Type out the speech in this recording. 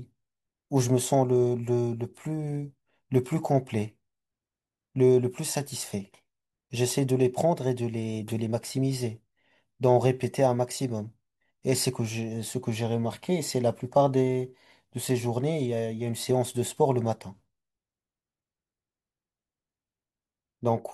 où je me sens le, le, le plus, le plus complet, le, le plus satisfait. J'essaie de les prendre et de les, de les maximiser, d'en répéter un maximum. Et c'est que j'ai, ce que j'ai remarqué, c'est la plupart des, de ces journées, il y a, il y a une séance de sport le matin. Donc